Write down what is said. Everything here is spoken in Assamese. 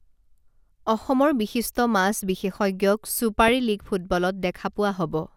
অসমৰ বিশিষ্ট মাছ বিশেষজ্ঞক ছুপাৰী লীগ ফুটবলত দেখা পোৱা হব